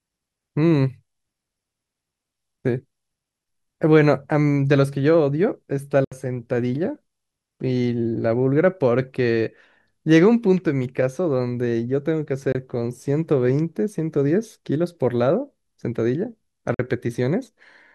Mm, sí. Eh, Bueno, am, de los que yo odio está la sentadilla y la búlgara porque llegó un punto en mi caso donde yo tengo que hacer con ciento veinte ciento diez kilos por lado, sentadilla, a repeticiones.